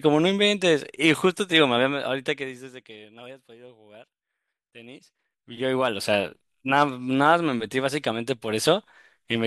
como no inventes. Y justo te digo, me había- ahorita que dices de que no habías podido jugar tenis, yo igual, o sea, nada, nada más me metí básicamente por eso y me